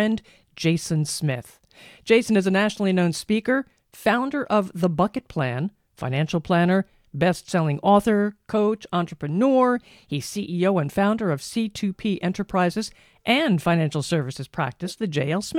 friend, Jason Smith. Jason is a nationally known speaker, founder of The Bucket Plan, financial planner, best selling author, coach, entrepreneur. He's CEO and founder of C2P Enterprises and financial services practice, the JL